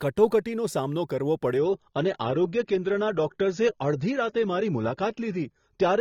કટોકટીનો સામનો કરવો પડ્યો અને આરોગ્ય કેન્દ્રના ડોકટર્સે અડધી રાત્રે મારી મુલાકાત લીધી ત્યારે